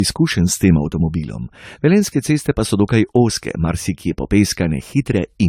izkušenj s tem avtomobilom, velenjske ceste pa so dokaj ozke, marsikje popeskane, hitre